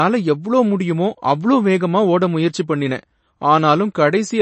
எவ்வளவு முடியுமோ அவ்வளவு வேகமா ஓட முயற்சி பண்ணினேன், ஆனாலும் கடைசியா